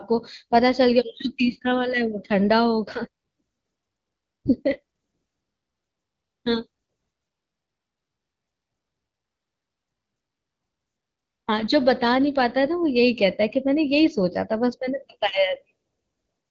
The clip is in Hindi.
पता चल गया जो तीसरा वाला है वो ठंडा होगा हाँ जो बता नहीं पाता है ना वो यही कहता है कि मैंने यही सोचा था बस मैंने बताया